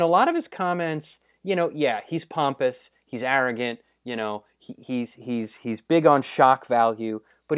a lot of his comments, you know, yeah, he's pompous, he's arrogant, you know, he, he's he's he's big on shock value, but